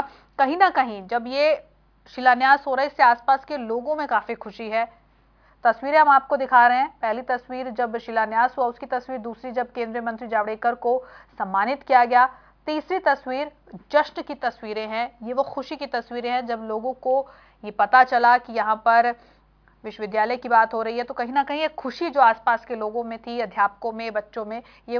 कहीं ना कहीं जब ये शिलान्यास हो रहा है इससे आसपास के लोगों में काफ़ी खुशी है तस्वीरें हम आपको दिखा रहे हैं पहली तस्वीर जब शिलान्यास हुआ उसकी तस्वीर दूसरी जब केंद्रीय मंत्री जावड़ेकर को सम्मानित किया गया तीसरी तस्वीर जश्न की तस्वीरें हैं ये वो खुशी की तस्वीरें हैं जब लोगों को ये पता चला कि यहाँ पर विश्वविद्यालय की बात हो रही है तो कहीं ना कहीं ये खुशी जो आसपास के लोगों में थी अध्यापकों में बच्चों में ये